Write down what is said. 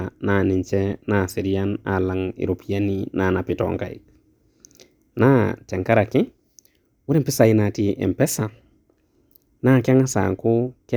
naa ninje naserian alang' iropiani naanapi toonkaik. Naa tenkaraki ore impisai natii e mpesa, naa kengasa aaku